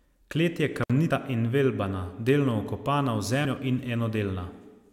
Klet je kamnita in velbana, delno vkopana v zemljo in enodelna.